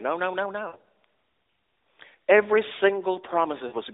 No, no, no, no. Every single promise that was